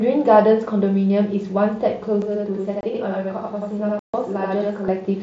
Gardens condominium is one step closer to setting a record for Singapore's largest collective